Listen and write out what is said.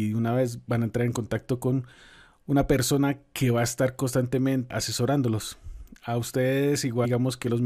una vez van a entrar en contacto con una persona que va a estar constantemente asesorándolos. A ustedes, igual digamos que los